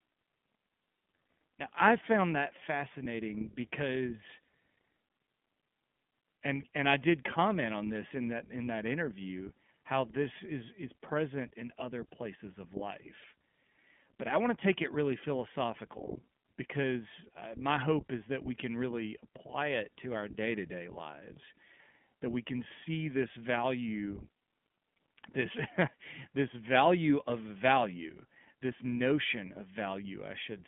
Now I found that fascinating because, and and I did comment on this in that in that interview how this is is present in other places of life. But I want to take it really philosophical because uh, my hope is that we can really apply it to our day to day lives, that we can see this value, this this value of value, this notion of value, I should